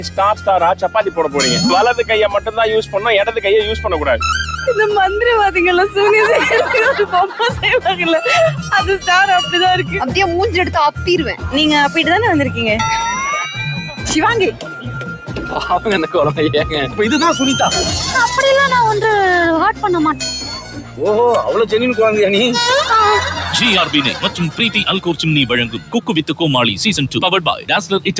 star ஸ்டாரா chapati போட போறீங்க வலது கையை மட்டும் தான் யூஸ் பண்ணோம் இடது கையை யூஸ் பண்ணக்கூடாது இந்த மந்திரவாதிகள் சூனிய பொம்மை செய்வாங்கல்ல அது ஸ்டார் அப்படிதான் இருக்கு அப்படியே மூஞ்சி எடுத்து அப்பிடுவேன் நீங்க அப்பிட்டு தானே வந்திருக்கீங்க சிவாங்கி அவங்க அந்த குழந்தை ஏங்க இதுதான் சுனிதா அப்படிலாம் நான் ஒன்று ஹார்ட் பண்ண மாட்டேன் ஓஹோ அவ்வளவு ஜெனின் குழந்தையா நீ ஜிஆர்பி நெய் மற்றும் பிரீத்தி அல்கோர் சிம்னி வழங்கும் cook with Comali season two power by Dazller